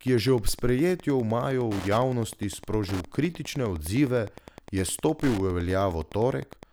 ki je že ob sprejetju v maju v javnosti sprožil kritične odzive, je stopil v veljavo v torek,